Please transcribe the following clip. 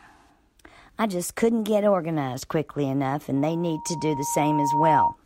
I just couldn't get organized quickly enough, and they need to do the same as well.